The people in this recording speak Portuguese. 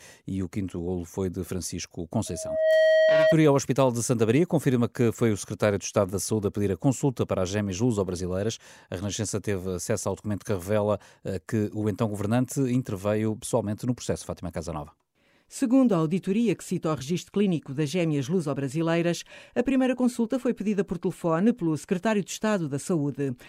e o quinto golo foi de Francisco Conceição. A auditoria ao Hospital de Santa Maria confirma que foi o secretário de Estado da Saúde a pedir a consulta para as gêmeas luso-brasileiras. A Renascença teve acesso ao documento que revela eh, que o então governante interveio pessoalmente no processo Fátima Casanova. Segundo a auditoria que cita o registro clínico das gêmeas luso-brasileiras, a primeira consulta foi pedida por telefone pelo secretário de Estado da Saúde.